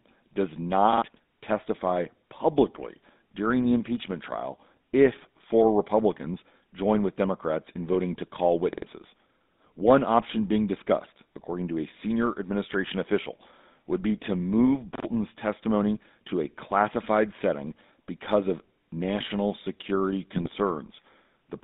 does not testify publicly during the impeachment trial if four Republicans join with Democrats in voting to call witnesses. One option being discussed, according to a senior administration official, would be to move Bolton's testimony to a classified setting because of national security concerns. The